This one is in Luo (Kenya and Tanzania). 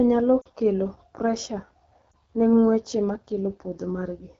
nyalo kelo presha ne ng`weche makelo podho margi